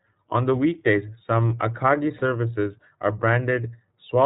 On the weekdays some "Akagi" services are branded "Swallow